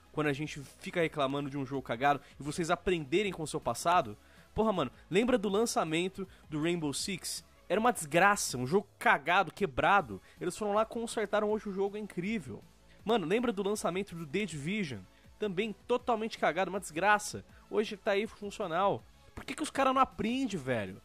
quando a gente fica reclamando de um jogo cagado e vocês aprenderem com o seu passado. Porra, mano, lembra do lançamento do Rainbow Six? Era uma desgraça, um jogo cagado, quebrado. Eles foram lá, consertaram hoje o jogo, é incrível. Mano, lembra do lançamento do The Division? Também totalmente cagado, uma desgraça. Hoje tá aí funcional. Por que, que os caras não aprendem, velho?